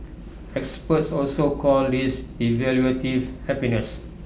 experts also call this evaluative happiness